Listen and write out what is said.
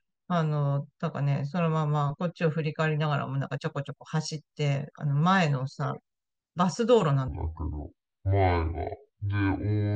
あのーだからね、そのままこっちを振り返りながらもなんかちょこちょこ走って、あの前のさ、バス道路なんだけど、前が。で、往